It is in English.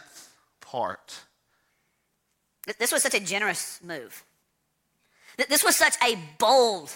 part. This was such a generous move. This was such a bold